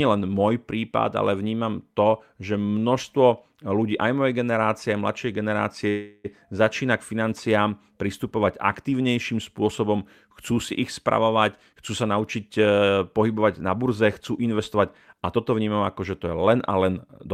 len môj prípad, ale vnímam to, že množstvo ľudí aj mojej generácie, aj mladšej generácie začína k financiám pristupovať aktívnejším spôsobom, chcú si ich spravovať, chcú sa naučiť e, pohybovať na burze, chcú investovať a toto vnímam ako, že to je len a len